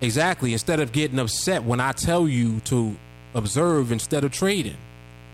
Exactly. Instead of getting upset when I tell you to observe instead of trading.